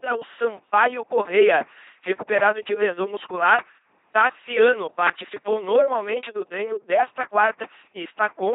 o Sampaio Correia. Recuperado de lesão muscular, Tassiano participou normalmente do treino desta quarta e está